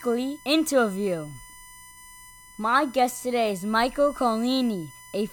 interview. My guest today is Michael Colini, a